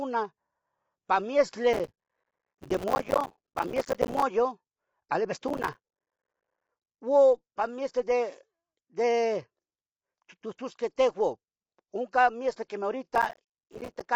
pa miestle de moyo aleves tona uo pa miestle de ittohtosqueh tehuan oncan mietztle quemeh horita